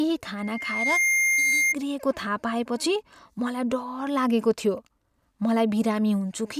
केही खाना खाएर त्यो बिग्रिएको थाहा पाएपछि मलाई डर लागेको थियो। मलाई बिरामी हुन्छु कि